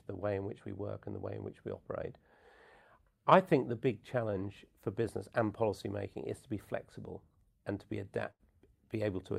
the way in which we work and the way in which we operate. I think the big challenge for business and policymaking is to be flexible and to be, adapt, be able to